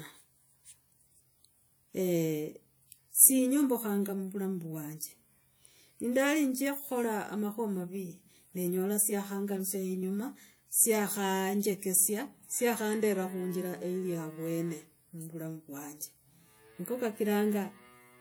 sinyombokhanga muvulamu vwanje nindalinji khokhala amakhuva mavi nenyola syakhangalusia yinyuma syakhanjekesia syakhandera khuinjira eyili avwene ni vulamu vwanje. Niko kakiranga